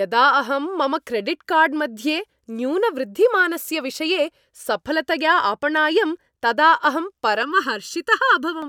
यदा अहं मम क्रेडिट् कार्ड् मध्ये न्यूनवृद्धिमानस्य विषये सफलतया अपणायं तदा अहं परमहर्षितः अभवम्।